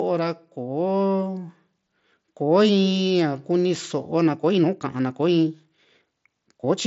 ra kò´o koo in ñaa kuniso na koo in nu ka´na kò´o in kò´o